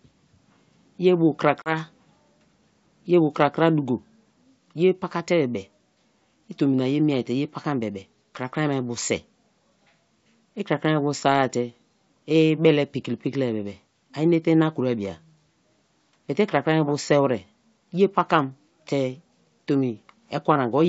ye bu krakra, yebu krakra duko, ye paka te bebe, i tomina ye te ye pa kate bebe, krakra me bu sei, i krakra me bu sei te i bele pikri pikri bebe ai nete ina kwua bia but i krakra me bu sai wer ye pakam te tomi ekwen anga, or i